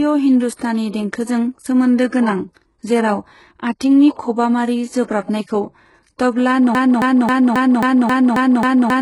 हिन्दुस्तानी देंखोजों सोमोन्दोगोनां जेराव आथिंनि खबामारि जोब्राबनायखौ तबला